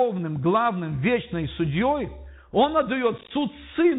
верховным, главным, вечной судьей, он отдает суд сыну.